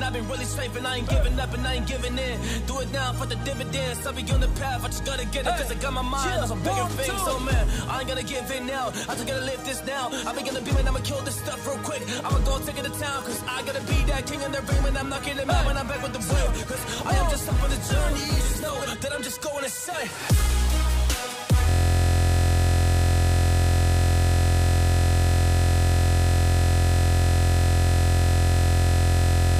I've been really saving, I ain't giving up and I ain't giving in. Do it now for the dividends, I'll be on the path. I just gotta get it, cause I got my mind on some bigger things. So, man, I ain't gonna give in now. I just gotta live this now. I be gonna be my kill this stuff real quick. I'ma go take it to town, cause I gotta be that king in the ring when I'm not getting out when I'm back with the whip. Cause I am just up on the journey, just know that I'm just going to say.